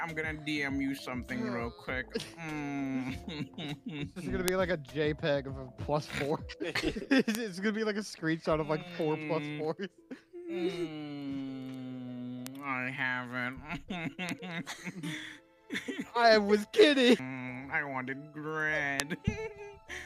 I'm gonna DM you something real quick. Mm. this is gonna be like a JPEG of a plus four. it's, it's gonna be like a screenshot of like four plus fours. Mm. I haven't. I was kidding. Mm, I wanted Gred.